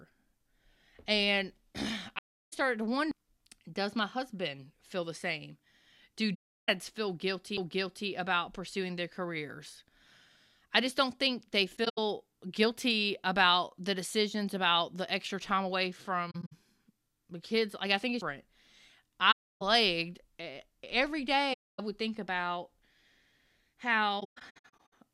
And started to wonder does my husband feel the same? Do dads feel guilty about pursuing their careers? I just don't think they feel guilty about the decisions about the extra time away from the kids. Like, I think it's different. I plagued every day, would think about how